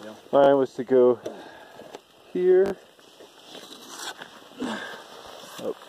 Mine was to go here, up